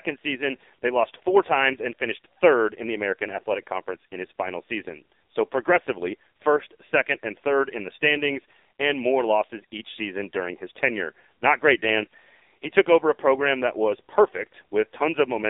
second season. They lost four times and finished third in the American Athletic Conference in his final season. So progressively, first, second, and third in the standings, and more losses each season during his tenure. Not great, Dan. He took over a program that was perfect with tons of